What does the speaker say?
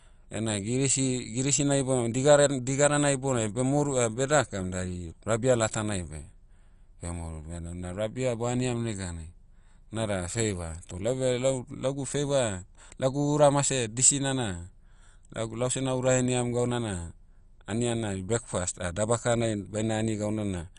Ena girisi- girisina ibouna- digaran- digarana ibounai beh moru beh dakam dai, rabia latanai beh, beh moru. Bena na rabia bo'aniam neganai, nada feiva. Toh lau beh lau- lagu feiva, lagu uramase disina'na, lagu lau seh na'ura heniam gauna na, anian na ari breakfast daba kanai n- baina ani gauna na,